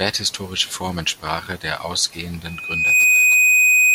späthistoristische Formensprache der ausgehenden Gründerzeit.